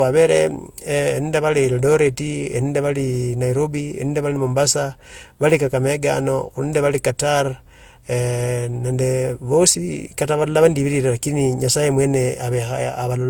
babere eeh nende bali eldoreti, nende baliiii nairobi, ende bali mombasa, bali kakamega ano, kulinde bali katar eeh nende phosi kataphalapa ndaibirire lakini nyasaye mwene abakhonye